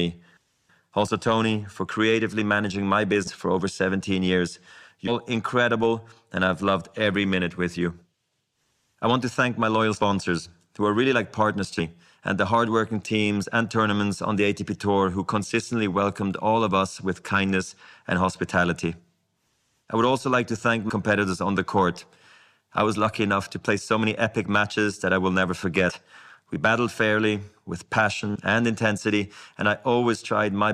me. Also, Tony, for creatively managing my business for over 17 years. You all incredible, and I've loved every minute with you. I want to thank my loyal sponsors, who are really like partners to me, and the hardworking teams and tournaments on the ATP Tour who consistently welcomed all of us with kindness and hospitality. I would also like to thank my competitors on the court. I was lucky enough to play so many epic matches that I will never forget. We battled fairly, with passion and intensity, and I always tried my